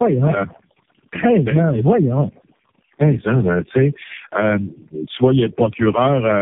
voyons. 13 euh, ben, ans, euh, voyons. 13 ans, là, tu sais. Euh, tu vois, il y a le procureur